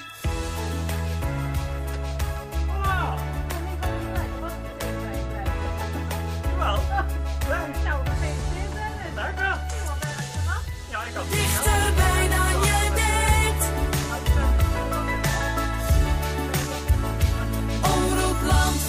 Jawel. Ja, ik